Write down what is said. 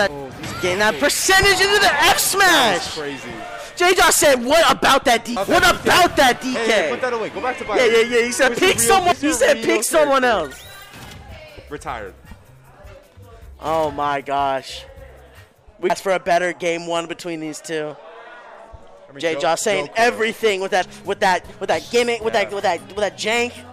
that Oh, he's getting that percentage into the F smash. That's crazy. J jaw said, "What about that DK? about that, what DK? About that DK? Hey, hey, put that away. Go back to bio. Yeah, yeah, yeah. He said, Where's pick someone He said, pick character? someone else. Retired. Oh my gosh we asked for a better game one between these two. I mean, Jay Josh saying Joe everything with that with that with that gimmick, with that with that with that jank.